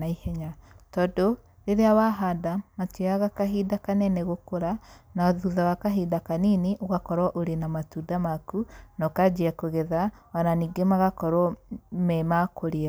naihenya, tondũ rĩrĩa wahanda, matioyaga kahinda kanene gũkũra, na thutha wa kahinda kanini ũgakorwo ũrĩ na matunda maku, na ũkanjia kũgetha, ona ningĩ magakorwo me makũrĩa.